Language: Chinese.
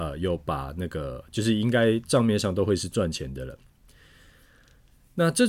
呃有把那个就是应该账面上都会是赚钱的了。那这